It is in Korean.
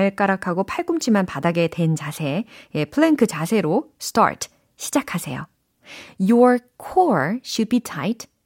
발가락하고 팔꿈치만 바닥에 댄 자세, 예, 플랭크 자세로 start, 시작하세요. Your core should be tight.